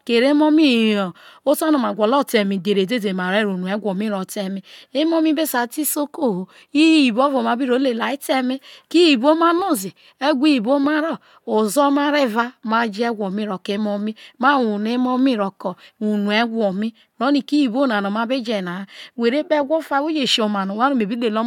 yo otierono ma gwolo ta eme dhere dede ma re ro unu egwo me ro ta eme, emo mi be sa ta isoko iyibo ovo ma be ro lelia ta eme. Ko iyiba ma no ze ko egwo iyibo ma ro? Ozo ma noze ma je egwo mi ro ko emo mi ma wune emo mi unu egwo mi oroniko iyibo na no ma be je na ha whe re kpe egwo fa whe je si oma no whe no me bi lele